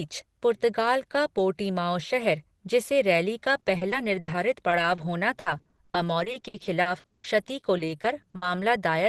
बीच, Portugal का Portimao शहर जिसे रैली का पहला निर्धारित पड़ाव होना था, अमौरी के खिलाफ क्षति को लेकर मामला दायर